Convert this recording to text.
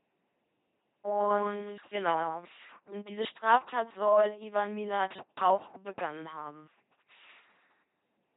Und genau. Und diese Straftat soll Ivan Milat auch begangen haben.